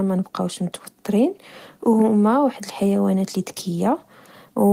منبقاوش متوترين، وهما واحد الحيوانات اللي دكيا